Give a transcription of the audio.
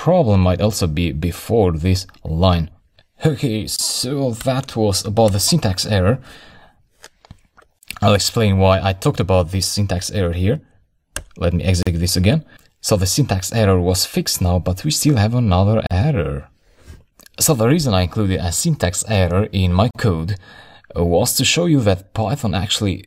problem might also be before this line. Okay, so that was about the syntax error. I'll explain why I talked about this syntax error here. Let me execute this again. So the syntax error was fixed now, but we still have another error. So the reason I included a syntax error in my code was to show you that Python actually